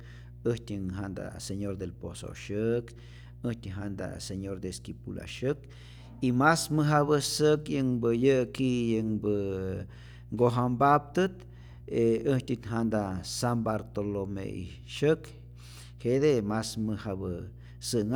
äjtyän janta señor del pozo' syäk, äjtyä janta señor de esquipula' syäk, y mas mäjapä säk yänhpä yä'ki yänhpä nkojampaptät äjtyät janta san bartolome'i syäk, jete mas mäjapä